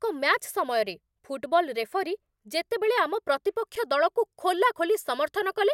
ଏକ ମ୍ୟାଚ୍ ସମୟରେ, football referee ଯେତେବେଳେ ଆମ ପ୍ରତିପକ୍ଷ ଦଳକୁ ଖୋଲାଖୋଲି ସମର୍ଥନ କଲେ,